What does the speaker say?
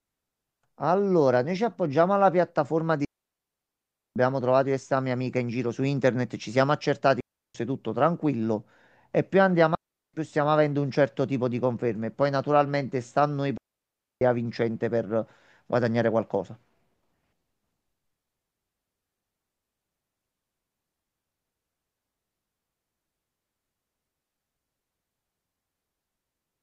Allora, noi ci appoggiamo alla piattaforma di abbiamo trovato io e sta mia amica in giro su internet, ci siamo accertati fosse tutto tranquillo e più andiamo più stiamo avendo un certo tipo di conferme. Poi naturalmente sta a noi l'idea vincente per guadagnare qualcosa.